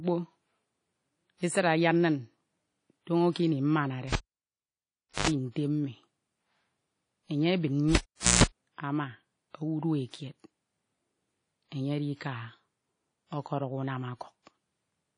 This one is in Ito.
usid and hin toño ini amanade edi note mmi enye ebin ama owu nduekied enye edikan ọkọduk unam okuk